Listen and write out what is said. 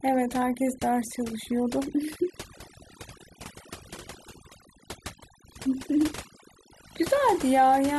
evet herkes ders çalışıyordu. Güzeldi ya